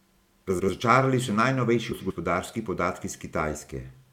Razočarali so najnovejši gospodarski podatki s Kitajske.